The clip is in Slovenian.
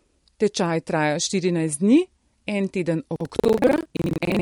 Tečaj traja štirinajst dni, en teden oktobra in en